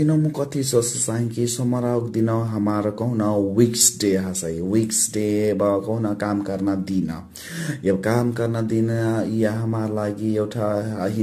दिनवा कथी सोच्सही कि सोमराउक दिनवा हमार कहुन उइक्स डे हसइ । उइक्स डे यब कहुन काम कर्ना दिन । यब काम कर्ना दिन इय हमार लागी यउठा